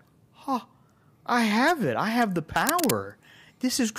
huh, I have it. I have the power. This is